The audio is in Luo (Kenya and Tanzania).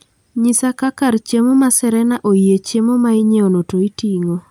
Nyisa ka kar chiemo maserena oyie chiemo mainyiewno to iting'o